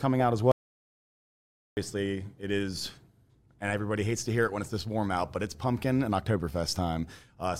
coming out as well. obviously, it is, and everybody hates to hear it when it's this warm out, but it's pumpkin and Oktoberfest time. Uh,